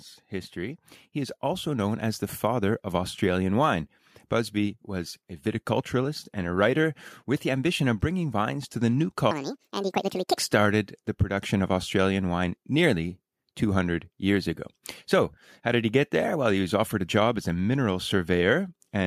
history, he is also known as the father of Australian wine. Busby was a viticulturalist and a writer with the ambition of bringing vines to the new colony, and he quite literally kick-started the production of Australian wine nearly 200 years ago. So, how did he get there? Well, he was offered a job as a mineral surveyor, and